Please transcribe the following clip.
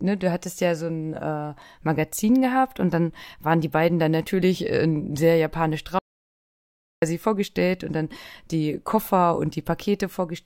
ne, du hattest ja so ein äh, Magazin gehabt und dann waren die beiden dann natürlich äh, sehr japanisch drauf quasi vorgestellt und dann die Koffer und die Pakete vorgestellt